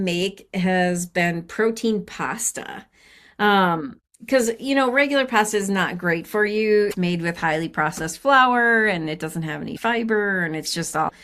make has been protein pasta. Um, because you know, regular pasta is not great for you. made with highly processed flour and it doesn't have any fiber and it's just all